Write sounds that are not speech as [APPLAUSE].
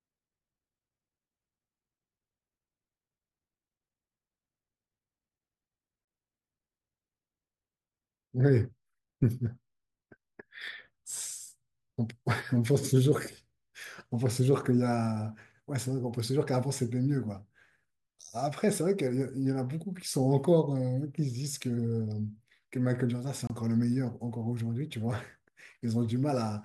ouais. [LAUGHS] On, [LAUGHS] on pense toujours, que- on pense toujours qu'il y a, ouais, c'est vrai qu'on pense toujours qu'avant c'était mieux, quoi. Après, c'est vrai qu'il y en a beaucoup qui sont encore, euh, qui se disent que, que Michael Jordan, c'est encore le meilleur, encore aujourd'hui, tu vois. [LAUGHS] Ils ont du mal à,